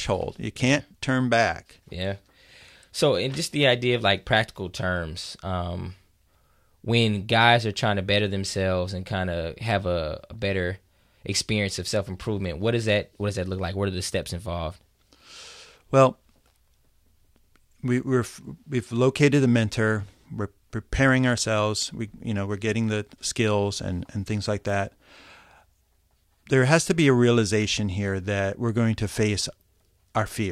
threshold. You can't turn back. Yeah, so, in just the idea of like practical terms, um, when guys are trying to better themselves and kind of have a, a better experience of self improvement, what does that what does that look like? What are the steps involved? Well, we, we're we've located a mentor. We're preparing ourselves. We you know we're getting the skills and and things like that. There has to be a realization here that we're going to face our